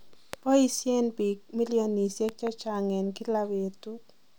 boisien biik milionisiek chechechang en kila betut